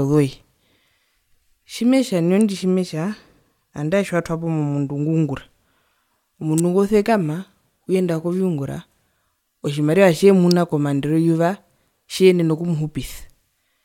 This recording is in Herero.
zoye tjimetja nai ondi tjimetja andae tjiwatapo mundu ngungura omundu ngo usekama uyenda koviungura otjimariva tjemuna komaandero weyuva tjiyenena okumuhupisa